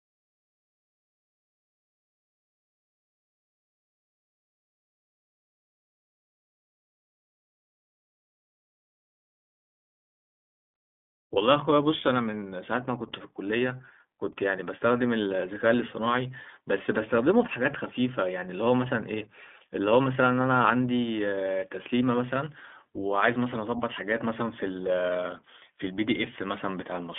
والله يا اخويا بص انا من ساعه ما كنت في الكليه كنت يعني بستخدم الذكاء الاصطناعي بس بستخدمه في حاجات خفيفه يعني اللي هو مثلا ايه اللي هو مثلا انا عندي آه، تسليمه مثلا وعايز مثلا اظبط حاجات مثلا في ال آه، في البي دي اف مثلا بتاع